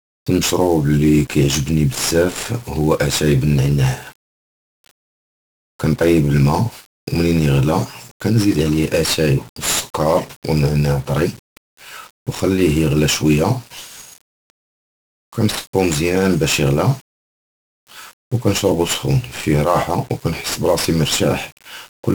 הַמַּשְרוּב לִי קִתְעַגְ'בְנִי בְזַאפ הוּוּ אִתַאי בַנְנַעַע, קִנְטַיְבּ הַמַּא וּמִנִין יִגְלַא קִנְזִיד עַלֵה אִתַאי וְסֻכַּר וְנַעְנַעַע טַרִי וְנַחְלִיֵה יִגְלַא שוּיָא, קִנְסְבּוּ מְזִיַאן בַּאש יִגְלַא וְקַאנְשְרַבוּ סְחוּן פִיה רַחָה וְקַאנְחַס בְרַאסִי מֻרְתַאח כְּלַא